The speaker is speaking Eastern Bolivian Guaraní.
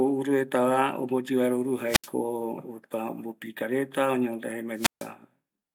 ururetava, jaeko opa ombopika reta, oñono je